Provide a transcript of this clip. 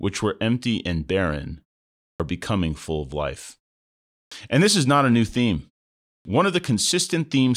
which were empty and barren are becoming full of life. And this is not a new theme. One of the consistent themes